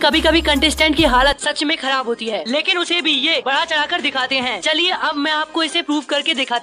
कभी कभी कंटेस्टेंट की हालत सच में खराब होती है लेकिन उसे भी ये बढ़ा कर दिखाते हैं चलिए अब मैं आपको इसे प्रूव करके दिखाता